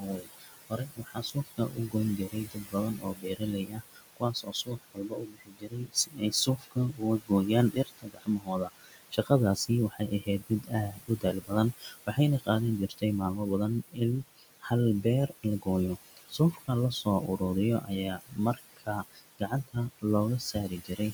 weyn. Horey waxaa suufka u goyn jiray dad badan oo beeraley ah, kuwaas oo subax walba u bixi jiray si ay suufka uga gooyaan dhirta gacmahooda. Shaqadaasi waxay ahayd mid aad u daal badan, waxayna qaadan jirtay maalmo badan in hal beer la gooyo. Suufka la soo ururiyo ayaa markaa gacanta looga saari jiray